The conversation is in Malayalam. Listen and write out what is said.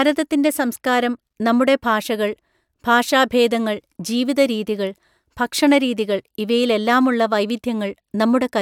ഭാരതത്തിന്റെ സംസ്കാരം, നമ്മുടെ ഭാഷകള്‍, ഭഷാഭേദങ്ങള്‍, ജീവിതരീതികള്‍, ഭക്ഷണരീതികള്‍ ഇവയിലെല്ലാമുള്ള വൈവിധ്യങ്ങള്‍ നമ്മുടെ